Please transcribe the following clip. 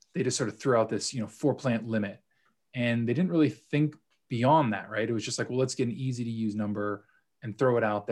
they just sort of threw out this, you know, four plant limit. And they didn't really think beyond that, right? It was just like, well, let's get an easy to use number and throw it out